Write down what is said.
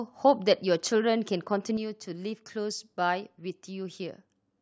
hope that your children can continue to live close by with you here